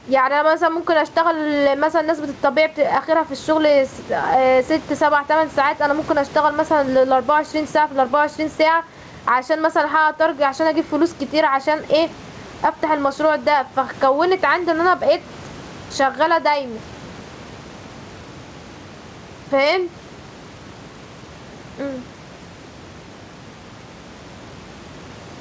يعني انا مثلا ممكن اشتغل مثلا نسبة الطبيعي بت- اخرها في الشغل س- آه، ست سبع تمن ساعات انا ممكن اشتغل مثلا لل 24 ساعة في ال 24 ساعة عشان مثلا احقق تارجت عشان اجيب فلوس كتير عشان ايه افتح المشروع ده فكونت عندي ان انا بقيت شغالة دايما فاهم مم.